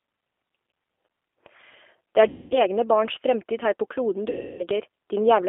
Det er egne barns fremtid her på kloden du ødelegger, din jævla